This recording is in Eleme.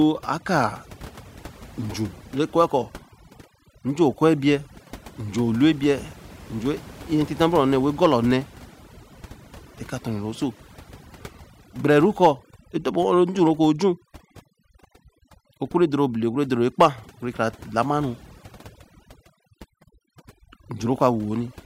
aka nj̄u re ku waku, nj̄u okōo ebei, nj̄u olōo ebei, nj̄u re n̄ni ye titte beru nne wen gorla nn̄e, eka ton re ruso gbere ru ku edo bo ho nj̄u re ke ju, oku re dore abele ear, okure dor ne kpa ka ra la ma ru, nj̄u ru ka wo wa yin